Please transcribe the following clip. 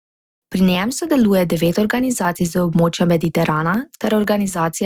Pri njem sodeluje devet organizacij z območja Mediterana ter organizacija